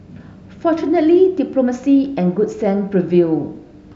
fortunately diplomacy and good sense prevailed